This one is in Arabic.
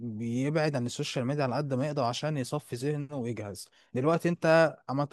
بيبعد عن السوشيال ميديا على قد ما يقدر عشان يصفي ذهنه ويجهز دلوقتي انت عملت